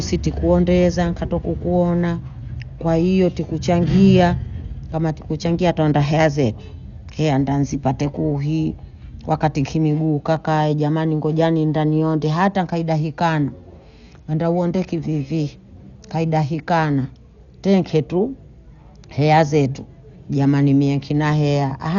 musitikuondeza katukukuona, kwa hiyo tukuchangia, kama tukuchangia tuandahe hea zetu, hea ntazipate kuvii wakati nkiniuakakae jamani ngoja ngenda nionde hata nkahida inkande henda uondoke vivii nkahida ikande tenke tu hea zetu jamani mie nkina hea ahana